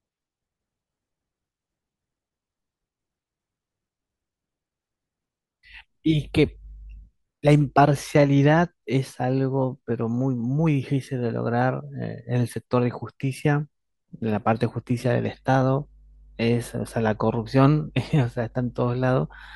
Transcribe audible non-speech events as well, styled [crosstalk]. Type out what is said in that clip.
Y que La imparcialidad es algo, pero muy, muy difícil de lograr eh, en el sector de justicia, en la parte de justicia del Estado, es, o sea, la corrupción, [laughs] o sea, está en todos lados,